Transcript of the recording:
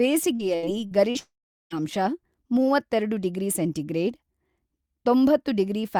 ಬೇಸಿಗೆಯಲ್ಲಿ ಗರಿಷ್ಠ ಉಷ್ಣಾಂಶ ಮೂವತ್ತೆರಡು ಡಿಗ್ರಿ ಸೆಂಟಿ ಗ್ರೇಡ್ (ತೊಂಬತ್ತು ಡಿಗ್ರಿ